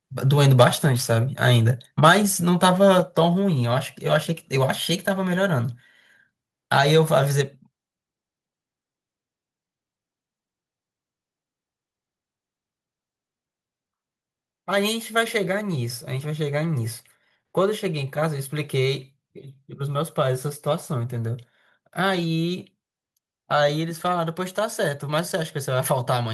doendo bastante, sabe? Ainda. Mas não tava tão ruim. Eu acho, eu achei que, eu achei que tava melhorando. Aí eu avisei, aí a gente vai chegar nisso, a gente vai chegar nisso. Quando eu cheguei em casa, eu expliquei pros meus pais essa situação, entendeu? Aí, aí eles falaram, pois tá certo, mas você acha que você vai faltar